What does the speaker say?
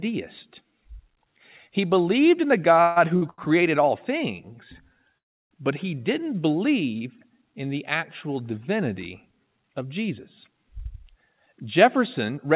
deist. He believed in the God who created all things, but he didn't believe in the actual divinity of Jesus. Jefferson